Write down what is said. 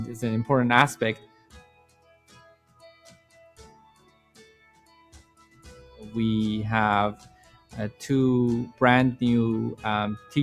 is an important aspect. We have uh, two brand new um,